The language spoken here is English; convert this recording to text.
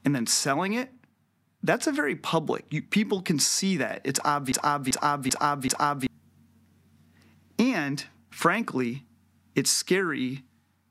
and then selling it that's a very public. You, people can see that. It's obvious. And frankly, it's scary